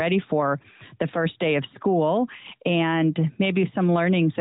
ready for the first day of school and maybe some learnings